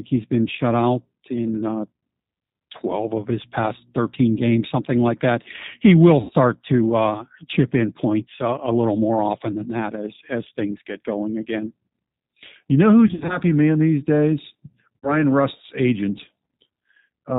he's been shut out in uh, twelve of his past thirteen games, something like that. He will start to uh, chip in points a, a little more often than that as as things get going again. You know who's a happy man these days? Rust's agent